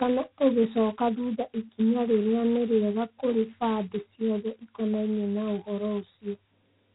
ũgicoka thutha ikinya rĩrĩa nĩ rĩega kũrĩ bandĩ cĩothe ikonai-niĩ na ũhoro ũcio.